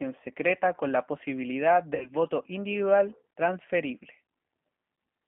secreta con la posibilidad del voto individual transferible.